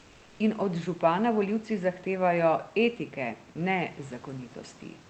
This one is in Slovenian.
In od župana volivci zahtevajo etike, ne zakonitosti.